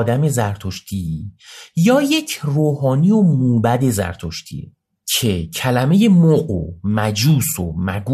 آدم زرتشتی یا یک روحانی و موبد زرتشتیه که کلمه مق و مجوس و مگوس